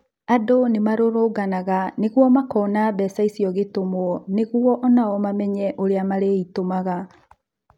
andũ nĩ marurunganaga nĩguo makona mbeca icio igĩtũmwo, nĩguo onao mamenye ũrĩa marĩitũmaga,